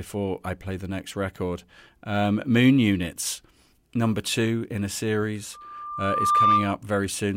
before I play the next record. Um, Moon Units, number two in a series, uh, is coming up very soon,